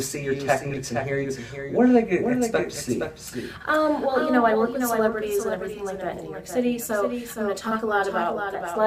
see you, see your techniques and hear you, what do they expect to see? Um, well, you know, I work with celebrities and everything like that in New York City, so I'm going to talk a lot about what that's